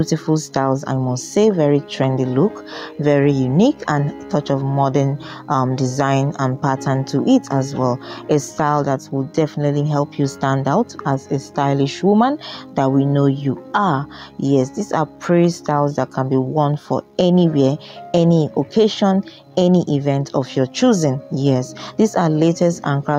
beautiful styles, I must say, very trendy look, very unique, and touch of modern um, design and pattern to it as well. A style that will definitely help you stand out as a stylish woman that we know you are. Yes, these are prayer styles that can be worn for anywhere, any occasion, any event of your choosing. Yes, these are latest Ankara